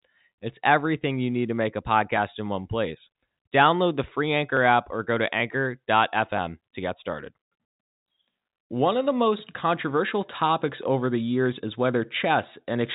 It's everything you need to make a podcast in one place. Download the free Anchor app or go to anchor.fm to get started. One of the most controversial topics over the years is whether chess, an